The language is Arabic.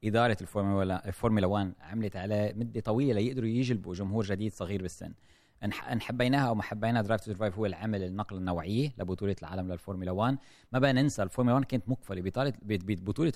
لاداره الفورمولا الفورمولا 1 عملت على مده طويله ليقدروا يجلبوا جمهور جديد صغير بالسن ان حبيناها او ما حبيناها درايف تو سرفايف هو العمل النقل النوعيه لبطوله العالم للفورمولا 1 ما بقى ننسى الفورمولا 1 كانت مقفله ببطوله